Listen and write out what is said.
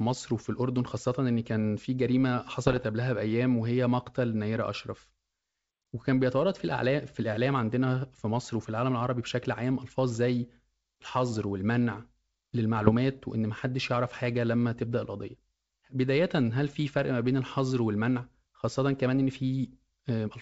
مصر وفي الأردن خاصة إن كان في جريمة حصلت قبلها بأيام وهي مقتل نيرة أشرف وكان بيتوارد في الإعلام في الإعلام عندنا في مصر وفي العالم العربي بشكل عام ألفاظ زي الحظر والمنع للمعلومات وان محدش يعرف حاجه لما تبدا القضيه بدايه هل في فرق ما بين الحظر والمنع خاصه كمان ان في آه،